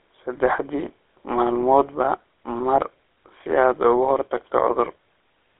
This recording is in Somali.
saddexdii maalmoodba mar si aad uga hortagto cudur.